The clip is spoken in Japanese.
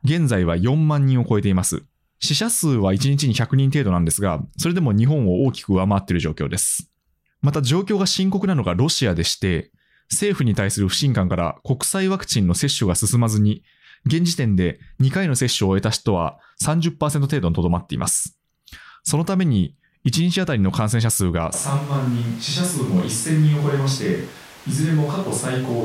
現在は4万人を超えています。死者数は1日に100人程度なんですが、それでも日本を大きく上回っている状況です。また状況が深刻なのがロシアでして、政府に対する不信感から国際ワクチンの接種が進まずに、現時点で2回の接種を終えた人は30%程度にとどまっています。そのために、1日あたりの感染者数が3万人、死者数も1000人を超えまして、いずれも過去最高を